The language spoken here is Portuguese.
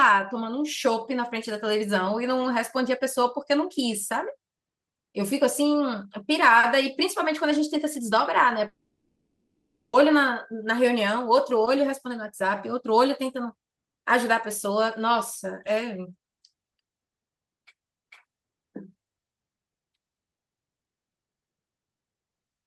lá, tomando um chopp na frente da televisão e não respondi a pessoa porque eu não quis, sabe? Eu fico assim, pirada, e principalmente quando a gente tenta se desdobrar, né? olho na, na reunião, outro olho respondendo no WhatsApp, outro olho tentando ajudar a pessoa. Nossa, é.